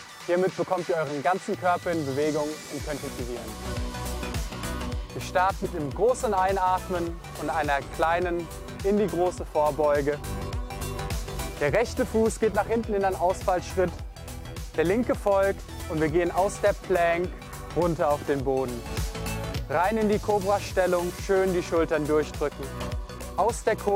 Hiermit bekommt ihr euren ganzen Körper in Bewegung und könnt aktivieren. Wir starten mit dem großen Einatmen und einer kleinen in die große Vorbeuge. Der rechte Fuß geht nach hinten in einen Ausfallschritt, der linke folgt und wir gehen aus der Plank runter auf den Boden. Rein in die Cobra-Stellung, schön die Schultern durchdrücken. Aus der